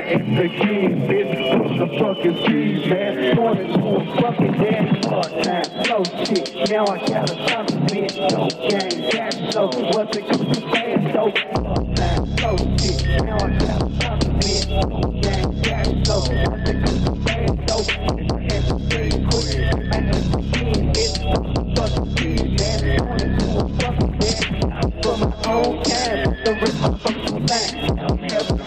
ass again, bitch, push the fucking keys, man, point it to a fucking dance, fuck time, slow shit, now I got a chance to bitch, don't get it, so. what's it come to stand, so, fuck time, slow shit, now I got the risk of fucking back. Have a